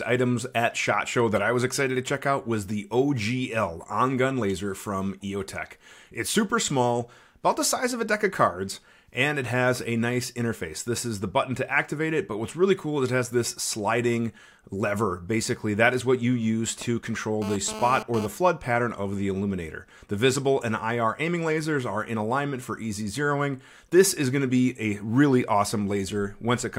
items at SHOT Show that I was excited to check out was the OGL on-gun laser from EOTech. It's super small, about the size of a deck of cards, and it has a nice interface. This is the button to activate it, but what's really cool is it has this sliding lever. Basically, that is what you use to control the spot or the flood pattern of the illuminator. The visible and IR aiming lasers are in alignment for easy zeroing. This is gonna be a really awesome laser once it